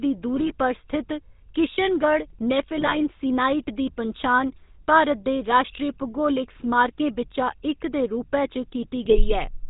दी दूरी पर स्थित किशनगढ़ नेफेलाइन सीनाइट दी पन्छान भारत दे राश्ट्री भूगोलिक स्मारकें बिच्चा इक दे रूपै च कीती गेई ऐ।